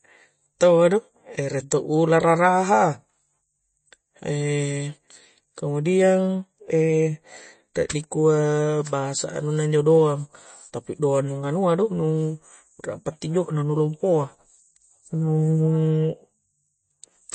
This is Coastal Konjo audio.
taua' do', ere' to' ulara' raha kemudian, e' te' dikua' pasa' anuna injo' doang', tapi doang' nu nganu'a do nu' ra'bati njo' na nu' lompoa nu'